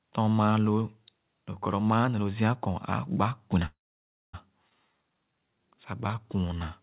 tɔn mããn loo, doo kɔr lo mããn ne lo zia kɔɔn agba kwuna sah gba kwunna.